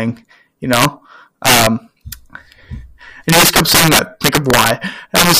you know? Um, and he just kept saying that, think of why. And I'm just